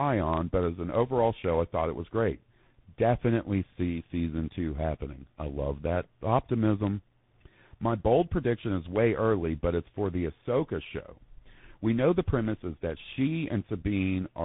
high on, but as an overall show, I thought it was great definitely see season two happening. I love that optimism. My bold prediction is way early, but it's for the Ahsoka show. We know the premise is that she and Sabine are